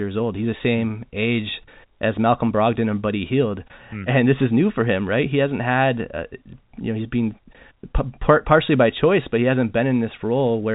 years old. He's the same age as Malcolm Brogdon and Buddy Hield, mm. and this is new for him, right? He hasn't had, uh, you know, he's been par- partially by choice, but he hasn't been in this role where